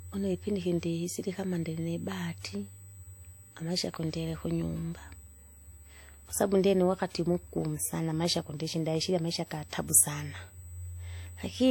une ipindi iki ndiisili kama ndili nibahati, amaisha kondile kunyumba, kwasabu ndini wakati mugumu sana, maisha kundisinda ishia maisha gatabu sana,